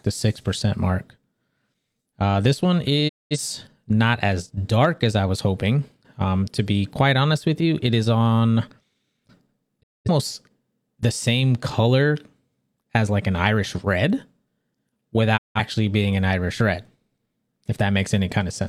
the 6% mark. Uh, this one is not as dark as I was hoping. Um, to be quite honest with you, it is on, almost the same color as like an Irish red without actually being an Irish red if that makes any kind of sense.